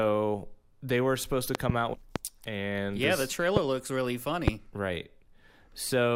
So they were supposed to come out with and yeah, this, the trailer looks really funny, right?